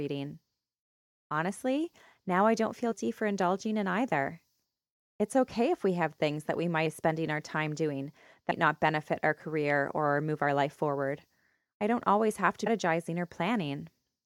reading. Honestly, now I don't feel guilty for indulging in either. It's okay if we have things that we might spending our time doing that not benefit our career or move our life forward. I don't always have to strategizing or planning.